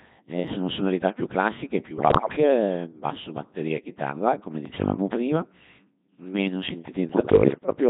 eh, sono sonorità più classiche, più rock, basso, batteria e chitarra come dicevamo prima meno sintetizzatori è